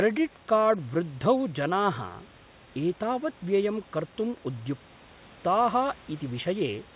क्रेडिट्कार्ड्वृद्धौ जनाः एतावत् व्ययं कर्तुम् उद्युक्ताः इति विषये